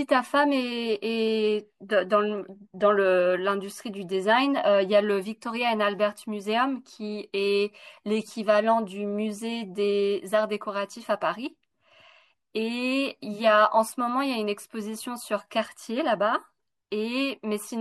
ta femme est, est d- dans le, dans le- l'industrie du design, euh, il y a le Victoria and Albert Museum qui est l'équivalent du musée des arts décoratifs à Paris. Et il y a, en ce moment, il y a une exposition sur Cartier là-bas. Et, mais sinon,